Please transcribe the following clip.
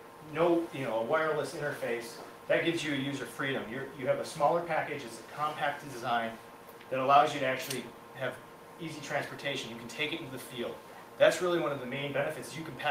no, you know, a wireless interface. That gives you user freedom. You're, you have a smaller package. It's a compact design that allows you to actually have easy transportation. You can take it into the field. That's really one of the main benefits. You can pack